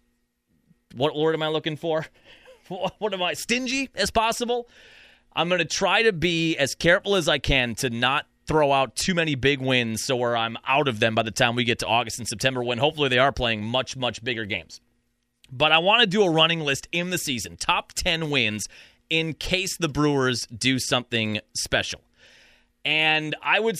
what word am I looking for? what am I stingy as possible? I'm going to try to be as careful as I can to not throw out too many big wins so where I'm out of them by the time we get to August and September when hopefully they are playing much, much bigger games. But I want to do a running list in the season, top 10 wins in case the Brewers do something special. And I would